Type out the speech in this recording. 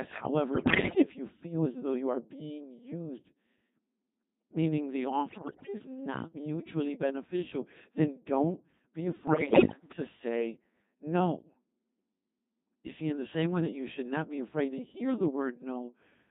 However, if you feel as though you are being used, meaning the offer is not mutually beneficial, then don't be afraid to say no. You see, in the same way that you should not be afraid to hear the word no,